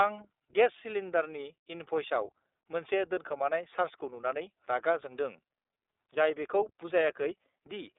आं गेस सिलिन्डारनि इन्भ'इसाव मोनसे दोनखोमानाय चार्जखौ नुनानै रागा जोंदों, जाय बेखौ बुजायाखै दि